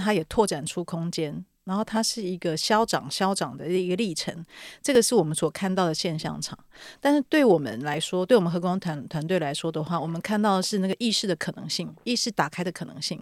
它也拓展出空间。然后它是一个消长、消长的一个历程，这个是我们所看到的现象场。但是对我们来说，对我们和光团团队来说的话，我们看到的是那个意识的可能性，意识打开的可能性。